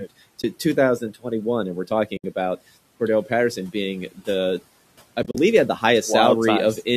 right. to 2021, and we're talking about Cordarrelle Patterson being the, I believe he had the highest Wild salary times. of